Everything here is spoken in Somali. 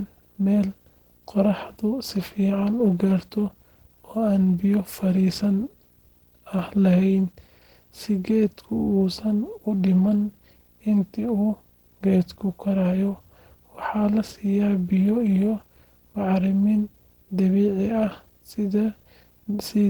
meel qorraxdu si fiican u gaarto oo aan biyo fariisin ah lahayn, si geedka uusan u dhiman. Intii uu geedku korayo, waxaa la siiyaa biyo iyo bacriminta dabiiciga ah sida